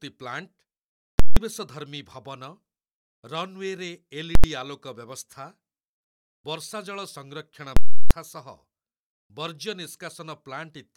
plant, ପରିବେଶଧର୍ମୀ ଭବନ, ରନୱେରେ ଏଲ୍ଇଡି ଆଲୋକ ବ୍ୟବସ୍ଥା, ବର୍ଷାଜଳ, ସଂରକ୍ଷଣ ବ୍ୟବସ୍ଥା ସହ ବର୍ଜ୍ୟ ନିଷ୍କାସନ ପ୍ଲାଣ୍ଟ